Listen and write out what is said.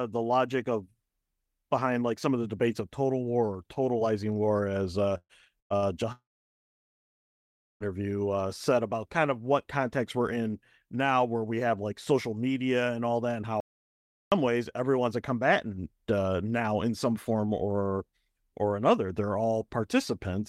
the logic of behind like some of the debates of total war or totalizing war, as uh, uh, Jahara interview uh, said about kind of what context we're in now, where we have like social media and all that, and how some ways everyone's a combatant uh, now in some form or or another. They're all participants,